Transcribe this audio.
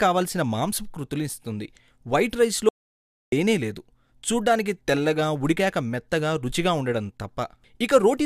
కావాల్సిన మాంసకృతులు ఇస్తుంది వైట్ రైస్లో లేనే లేదు చూడ్డానికి తెల్లగా ఉడికాక మెత్తగా రుచిగా ఉండడం తప్ప ఇక రోటీస్